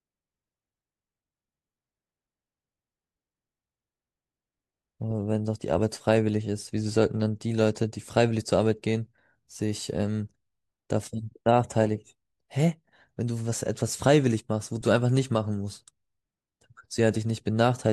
Aber wenn doch die Arbeit freiwillig ist, wieso sollten dann die Leute, die freiwillig zur Arbeit gehen, sich ähm, davon benachteiligt. Hä? Wenn du was etwas freiwillig machst, wo du einfach nicht machen musst, dann kannst du ja dich nicht benachteiligt